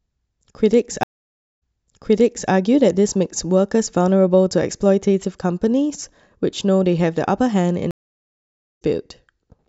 critics argue that this makes workers vulnerable to exploitative companies which know they have the upper hand in dispute